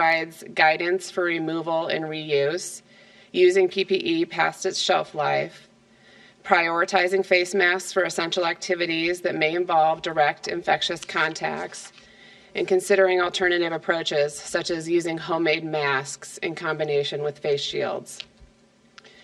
provides guidance for removal and reuse, using PPE past its shelf life, prioritizing face masks for essential activities that may involve direct infectious contacts, and considering alternative approaches such as using homemade masks in combination with face shields.